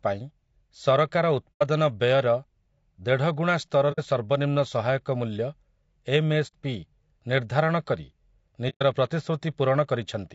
ପାଇଁ ସରକାର ଉତ୍ପାଦନ ବ୍ୟୟର ଦେଢ଼ଗୁଣା ସ୍ତରରେ ସର୍ବନିମ୍ନ ସହାୟକ ମୂଲ୍ୟ, ଏମ୍ଏସ୍ପି, ନିର୍ଦ୍ଧାରଣ କରି ନିଜର ପ୍ରତିଶ୍ରୁତି ପୂରଣ କରିଛନ୍ତି